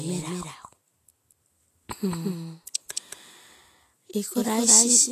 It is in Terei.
ee meraguu. Iko